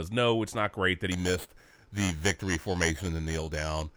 No, it's not great that he missed the victory formation and the kneel down.